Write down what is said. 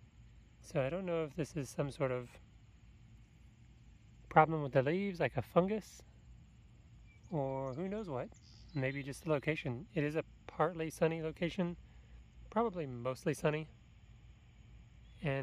So I don't know if this is some sort of problem with the leaves, like a fungus, or who knows what. Maybe just the location. It is a partly sunny location, probably mostly sunny.